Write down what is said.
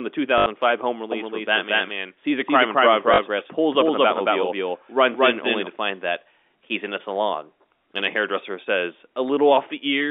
the 2005 home release where Batman sees a crime in progress, pulls up in the Batmobile, runs in only to find that he's in a salon. And a hairdresser says, A little off the ears,